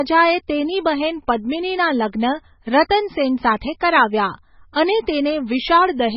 રાજાએ તેની બહેન પદ્મિનીના લગ્ન રતન સેન સાથે કરાવ્યા અને તેને વિશાળ